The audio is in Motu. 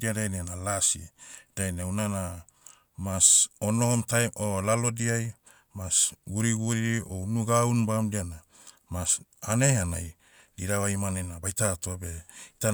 idia dainai na lasi. Dainai unana, mas onohom taem, o laodiai. Mas guriguri, o unu gau unu bamdia na, mas, hanai hanai, dirava imanai na baita atoa beh, itana